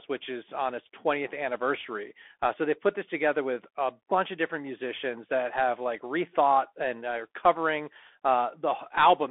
which is on its 20th anniversary. Uh, so they've put this together with a bunch of different musicians that have like rethought and are covering uh, the album